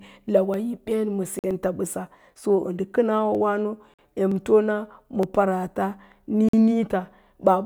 lawa kaah yi béd ma senta ɓəsa so ndə kənaawo wano emtona ma paraats níínííta baa ɓə